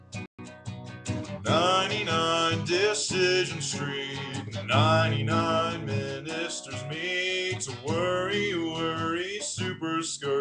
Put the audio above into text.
Decision Street. 99 ministers meet to worry, worry, super scurry.